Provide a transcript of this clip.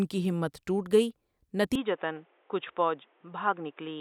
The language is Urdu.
کی ہمت ٹوٹ گئی نتیجتاً کچھ فوج بھاگ نکلی ۔